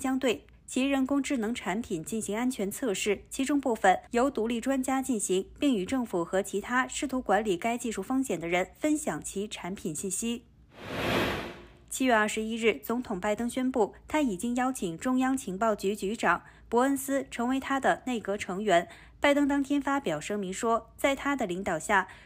将对其人工智能产品进行安全测试，其中部分由独立专家进行，并与政府和其他试图管理该技术风险的人分享其产品信息。七月二十一日，总统拜登宣布，他已经邀请中央情报局局长。伯恩斯成为他的内阁成员。拜登当天发表声明说，在他的领导下，